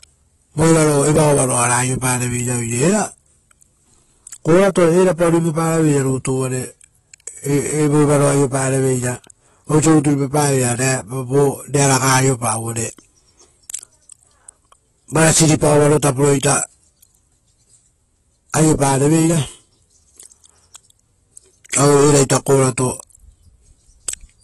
Evaoro oara aiopareveira. Oire era korato ari erapa ruipaparaveira rutu uvare evoevaro aiopareveira. Oisio rutu ruipaparaveira ra rera raga aiopa, uvare ruvarupa ovaro tapo ita aiopareveira eraita korato,